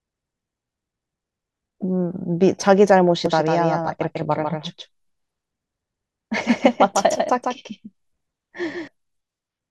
음, 미, 자기 잘못이다, 미안하다, 이렇게 말을 하죠. 네, 맞아요, 딱히.